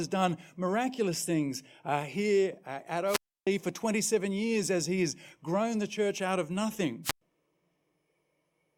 done miraculous things uh, here uh, at OEC for 27 years as He has grown the church out of nothing.